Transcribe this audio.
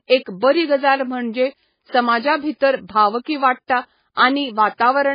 एक बरी गजाल म्हणजे समाजा भितर भावकी वाडटा आनी वातावरण